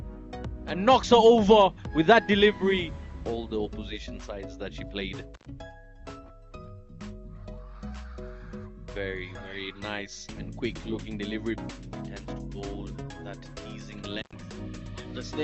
And knocks her over with that delivery, all the opposition sides that she played. Very, very nice and quick looking delivery. And that teasing length. That's there